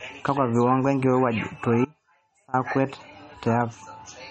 kaakwa viwango enkirowuaj too saai akwa te apt